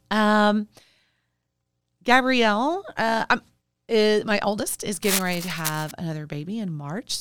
Um, Gabrielle, uh, I'm is my oldest is getting ready to have another baby in March.